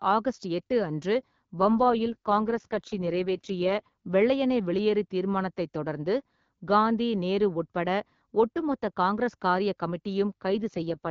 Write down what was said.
August எட்டு அன்று பம்பாயில் காங்கிரஸ் கட்சி நிறைவேற்றிய வெள்ளையனே வெளியேறு தீர்மானத்தைத் தொடர்ந்து, காந்தி, நேரு உட்பட ஒட்டுமொத்த காங்கிரஸ் காரியக் கமிட்டியும் கைது செய்யப்பட்டு